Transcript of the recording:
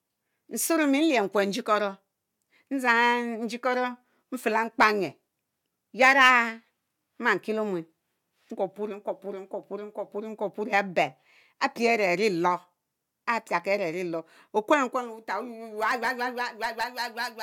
maharrow leah nkwerr njikoro ndzang njikoro mfereh lé mkpanyuer yará mma kielé Omuen ngur puri ngur puri ngar puri ngur puri aré bécc apie áre ariloy are piaki are áriloy okwenu lé wutal oyuor-yuorr (yuyi